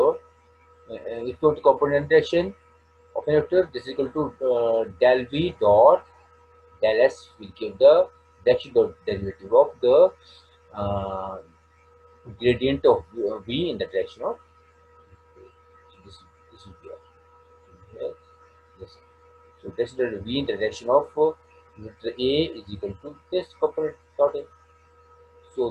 so uh, if go to component direction of vector this is equal to uh, del v dot del s will give the that's the derivative of the uh, gradient of v in the direction of this this is here, Yes. so this is the v in the direction of letter A is equal to this component dot A. So